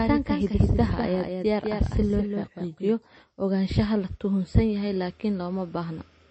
Baaritaanka hidde-sidaha ayaa diyaar ah si loo xaqiijiyo ogaanshaha la tuhunsan yahay, laakiin looma baahna.